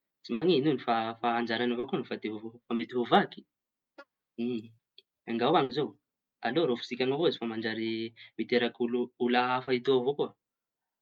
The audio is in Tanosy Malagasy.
tsy mañino iñy efa fa anjarañy avao koa no fa te ho vaky ma engao añy zao angao fa raofisiky avao izy. Fa manjary miteraky olaña hafa etaô avao koa.